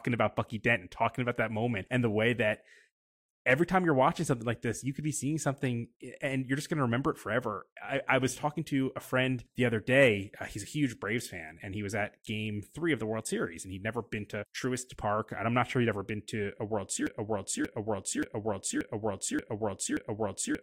about Bucky Dent and talking about that moment and the way that every time you're watching something like this, you could be seeing something and you're just going to remember it forever. I, I, was talking to a friend the other day. Uh, he's a huge Braves fan and he was at game three of the World Series and he'd never been to Truist Park. And I'm not sure he'd ever been to a World Series